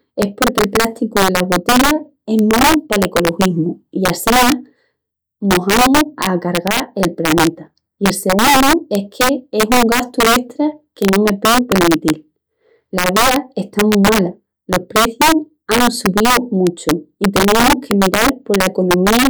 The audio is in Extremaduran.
es porque'l prásticu delas botellas es malu pal ecologismu i assina mos amus a cargal el praneta, i el segundu es que es un gastu estra que no me pueu permitil. La vida está mu mala, los precius án subíu muchu i tenemus que miral pola economía